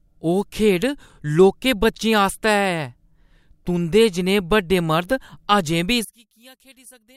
ओह् खेढ लौह्के बच्चें आस्तै ऐ। तुंʼदे जनेह् बड्डे मर्द अजें बी इसगी किʼयां खेढी सकदे